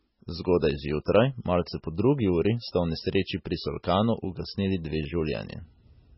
Zgodaj zjutraj, malce po drugi uri, sta v nesreči pri Solkanu ugasnili dve življenji.